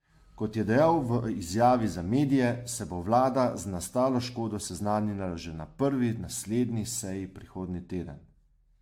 Kot je dejal v izjavi za medije, se bo vlada z nastalo škodo seznanila že na prvi naslednji seji prihodnji teden.